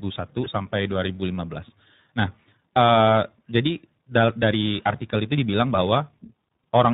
2001 sampai 2015. Nah, uh, jadi dari artikel itu dibilang bahwa orang-orang